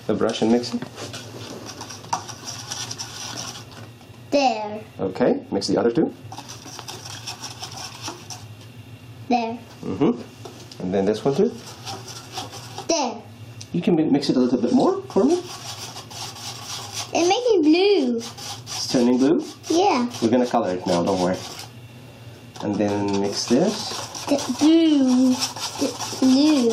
the brush and mix it? there. Okay, mix the other two. There. Mm-hmm. And then this one too? There. You can mix it a little bit more for me? It's making blue. It's turning blue? Yeah. We're going to color it now, don't worry. And then mix this. The blue. The blue.